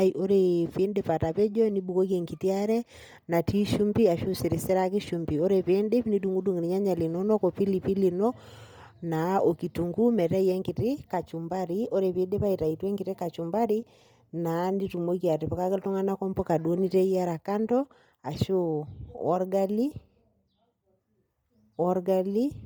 , ore piidip atapejo , nibukoki enkiti are natii shumbi ashu isirsiraki shumbi . Ore piindip nidungdung irnyanya linonok ashu pilipili ino naa okitunguu mitau enkiti kachumbari . Ore pidip aitayu enkiti kachumbari naa nitumoki atipikaki iltunganak ompuka duo niteyiera kando ashu orgali